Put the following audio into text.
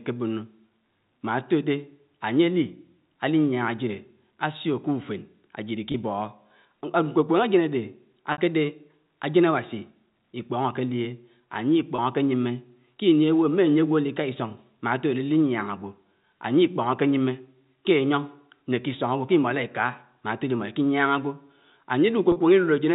ákò bómò má atò dè ányè lí á li nyáñyá jidè ásio k'ufén ájid iké bóhó nkwé kwén ájen ádè áke dè ájen abasi ikpón ákè lieñ ányè ikpòn ákè nyimmé k'ini égwógò mè ányiè ili kà isoñ má átò de álí nyaña ágwò, ányè ikpoñ ákè nyimmè ké enyióñ né k'isoñ ábó k'imó ina iká má áfò dé imo iki nyaña ágwò. Ányè de ukwu kweñe idorenyin